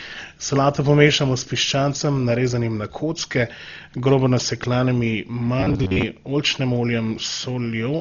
Solato pomešamo s piščancem narezanim na kocke, grobo nasekljanimi mandlji, oljčnim oljem, soljo